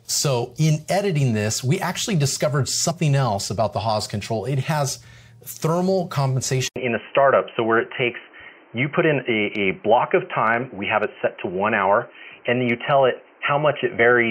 so in editing this, we actually discovered something else about the Haas control. It has thermal compensation in a startup. So where it takes, you put in a, a block of time, we have it set to one hour, and you tell it how much it varies